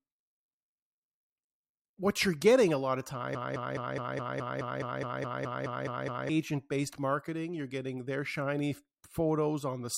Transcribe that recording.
what you're getting a lot of times agent-based marketing. You're getting their shiny photos on the